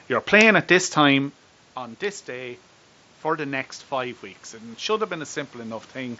you're playing at this time on this day for the next five weeks. And it should have been a simple enough thing,